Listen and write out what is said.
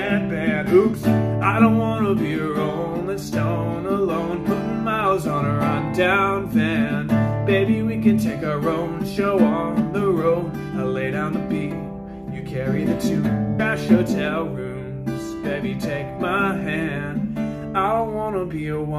man band. Oops, I don't wanna be a rolling stone alone, putting miles on a rundown van. Baby, we can take our own show on the road. I lay down the beat you carry the tune. trash hotel rooms. Baby, take my hand. I don't wanna be a